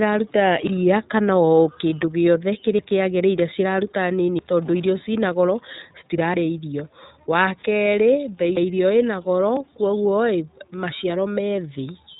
matiraruta iria kana o kĩndũ gĩothe kĩrĩa kĩagĩrĩire ciraruta nini, tondũ irio cina goro, citirarĩa irio. Wa keerĩ, mbei ya irio ĩna goro kwogwo-ĩ maciaro me thĩĩ.